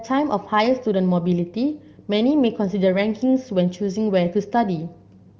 a time of higher student mobility many may consider rankings when choosing where to study